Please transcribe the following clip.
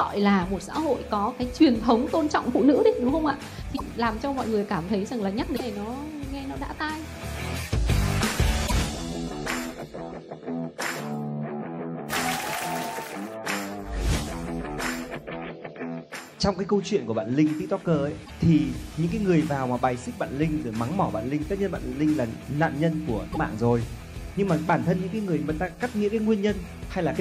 gọi là một xã hội có cái truyền thống tôn trọng phụ nữ đấy đúng không ạ làm cho mọi người cảm thấy rằng là nhắc đến này nó nghe nó đã tai trong cái câu chuyện của bạn Linh TikToker ấy thì những cái người vào mà bài xích bạn Linh rồi mắng mỏ bạn Linh tất nhiên bạn Linh là nạn nhân của mạng rồi nhưng mà bản thân những cái người mà ta cắt nghĩa cái nguyên nhân hay là cái